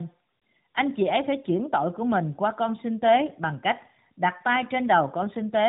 Anh chị ấy phải chuyển tội của mình qua con sinh tế bằng cách đặt tay trên đầu con sinh tế